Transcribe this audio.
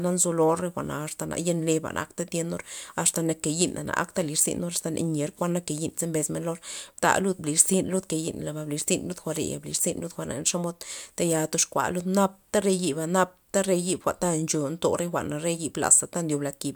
na nzolor re jwa'na asta yen leba na akta tienor asta nake yi'na na akta lirzinor asta nanier kuana ke yi'n ze besmen lor bta lud blir zin lud ke yi'nlaba mblizin lud jwa'reya mblizin lud len xomod taya toxkua lud napta re yiba napta re yin jwa'n ncho nto re jwa'n re yib laza ta ndyob lad kiba